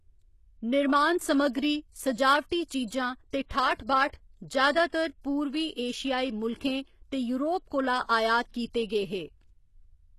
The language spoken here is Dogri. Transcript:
निर्मान समग्री, सजावटी चीजां ते ठाठ बाठ जैदातर पूरबी एशियाई मुल्खें ते यूरोप कोला आयात कीते गे हे।